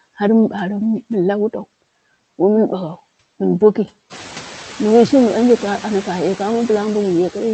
har mu ɓaremu mɨnla wutau wamun baghau min boki, minye shimi banje bokaye kamu pila ambo wun kara